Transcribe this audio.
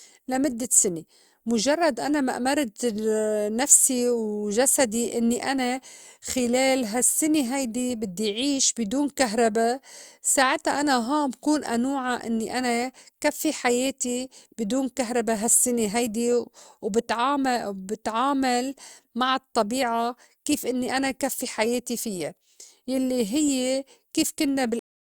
لمدّة سنة. مُجرّد أنا ما أمَرِت نفسي وجسدي إنّي أنا خِلال هالسّنة هيدي بدّي عيش بي دون كهربا ساعتا أنا هون بكون أنوعه إنّي أنا كفّي حياتي بي دون كهربا هالسّنة هيدي. وبتعام- وبتعامل مع الطّبيعة كيف إنّي أنا كفّي حياتي فيّا يلّي هيّ كيف كنّا بالأوّل